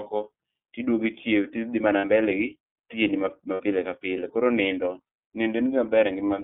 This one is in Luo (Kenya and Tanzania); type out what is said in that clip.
moko, kidwogo ichiew tidhi mana mbele gi tijeni mapile kapile. Koro nindo ,nindo en gima ber e ngima